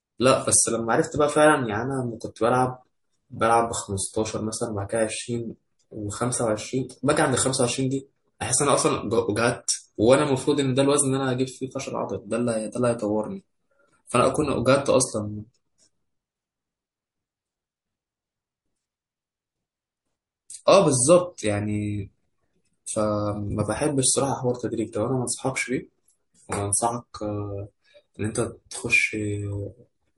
لا بس لما عرفت بقى فعلا يعني انا لما كنت بلعب بلعب ب 15 مثلا وبعد كده 20 و25 باجي عند 25 دي احس ان انا اصلا جا- وجعت وانا المفروض ان ده الوزن اللي انا هجيب فيه فشل عضلي ده اللي ده اللي هيطورني فانا اكون وجعت اصلا اه بالظبط يعني فما بحبش صراحه حوار تدريب ده وانا ما انصحكش بيه وانصحك ان انت تخش